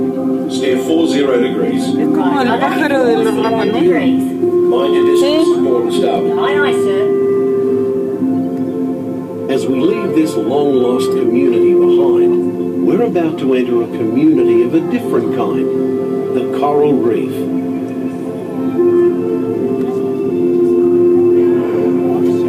Steer 40 degrees. Es como el pájaro del Rapanui. Mind your as we leave this long lost community behind, we're about to enter a community of a different kind the coral reef.